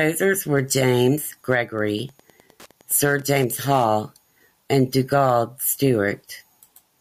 proposers were James Gregory, Sir James Hall, and Dugald Stewart.